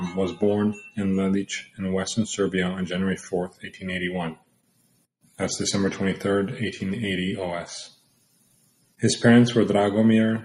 was born in Lelić in western Serbia on January 4, 1881. That's December 23, 1880 OS. His parents were Dragomir